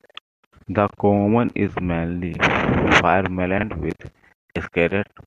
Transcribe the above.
The commune is mainly farmland with scattered